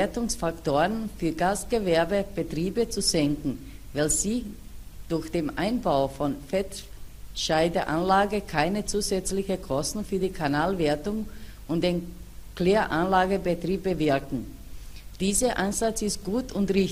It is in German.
Bewertungsfaktoren für Gastgewerbebetriebe zu senken, weil sie durch den Einbau von Fettscheideanlage keine zusätzlichen Kosten für die Kanalwertung und den Kläranlagebetrieb bewirken. Dieser Ansatz ist gut und